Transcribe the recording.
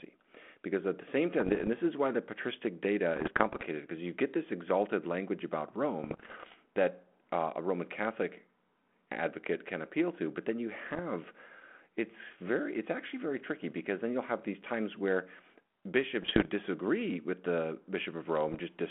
Because at the same time, and this is why the patristic data is complicated, because you get this exalted language about Rome that uh, a Roman Catholic advocate can appeal to, but then you have it's very it's actually very tricky because then you'll have these times where bishops who disagree with the bishop of Rome just